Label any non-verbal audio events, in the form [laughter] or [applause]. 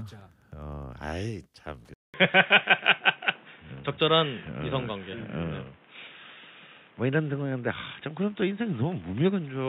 어 아이 참 그. [laughs] 적절한 어, 이성관계. 어. 네. 뭐 이런 생각인데 아, 참 그럼 또 인생이 너무 무명건조할